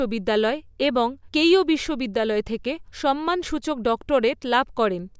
বিশ্ববিদ্যালয় এবং কেইও বিশ্ববিদ্যালয় থেকে সম্মানসূচক ডক্টরেট লাভ করেন।